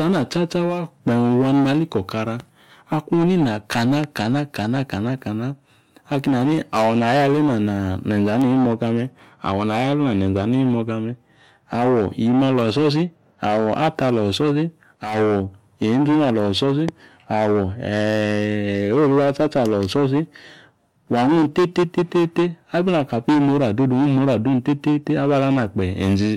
na tsatsa waa kpeem wa mali ko̱ o̱kara inkung inina kana kana kana kana kana akeni hani awo̱ nayo alena ne̱nze ana imoga me̱, awo yiimi alo̱ isiosi awo ata alo̱ isiosi awo inzinu alo̱ isiosi awo oriori waa tsatsa alo̱ isiosi wa ghung tete tete tete even akabi imuri adodung wi imuri adung tete tete. Aba lana kpe̱ enze